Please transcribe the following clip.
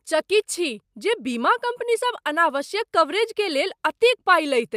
चकित छी जे बीमा कंपनी सभ अनावश्यक कवरेज के लेल एतेक पाइ लैत